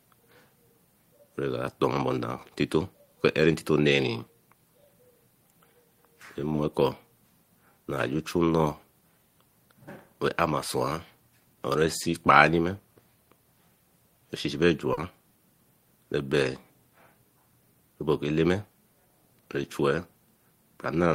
bre ton oma nar intito bey eery intito nary jumaker bejuchur nor bey amar swan see kpar yime ebeh eleme berre chuwe